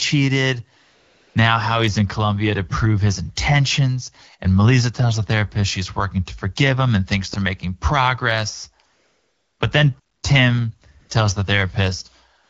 cheated, now how he's in Colombia to prove his intentions. And Melyza tells the therapist she's working to forgive him and thinks they're making progress. But then Tim tells the therapist